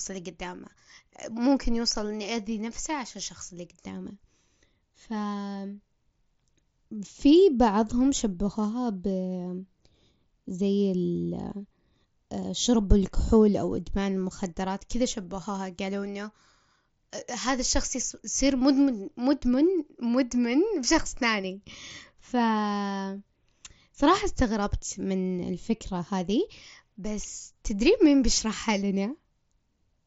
اللي قدامه ممكن يوصل انه يأذي نفسه عشان الشخص اللي قدامه ف في بعضهم شبهوها ب زي شرب الكحول او ادمان المخدرات كذا شبهوها قالوا انه هذا الشخص يصير مدمن مدمن مدمن بشخص ثاني ف صراحة استغربت من الفكرة هذه بس تدري مين بيشرحها لنا؟